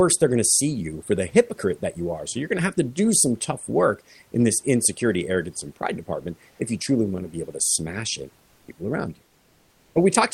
worst, they're going to see you for the hypocrite that you are. So you're going to have to do some tough work in this insecurity, arrogance, and pride department if you truly want to be able to smash it people around you. But we talked